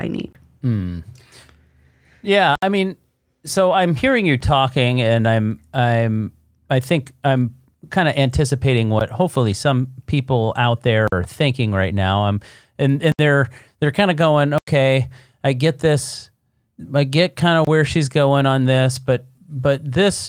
I need. Mm. Yeah, I mean, so I'm hearing you talking, and I'm I'm I think I'm kind of anticipating what hopefully some people out there are thinking right now. I'm um, and and they're they're kind of going, okay, I get this, I get kind of where she's going on this, but but this